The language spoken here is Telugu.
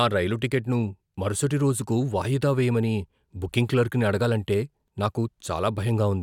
రైలు టిక్కెట్ను మరుసటి రోజుకు వాయిదా వేయమని బుకింగ్ క్లర్క్ని అడగాలంటే నాకు చాలా భయంగా ఉంది.